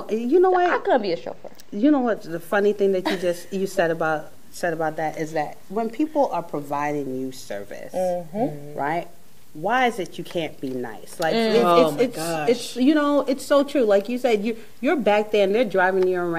so, oh, you know what? I couldn't be a chauffeur you know what the funny thing that you just you said about said about that is that when people are providing you service, mm-hmm. right? Why is it you can't be nice? Like mm. it's, oh it's, gosh! it's, you know it's so true. Like you said, you you're back there and they're driving you